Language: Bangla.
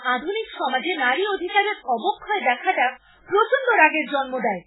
আধুনিক সমাজে নারী অধিকারের অবক্ষয় দেখাটা প্রচণ্ড রাগের জন্ম দেয়।